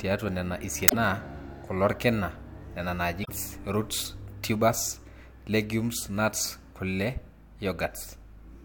tiatwa nena isiet naa; kule orkina, nena naaji roots, tubers, legumes, nuts, kule, youghuts